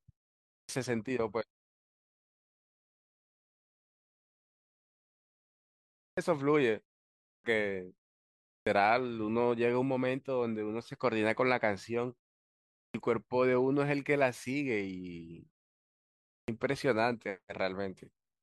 ese sentido, pues eso fluye. porque literal, uno llega a un momento donde uno se coordina con la canción el cuerpo de uno es el que la sigue y impresionante realmente.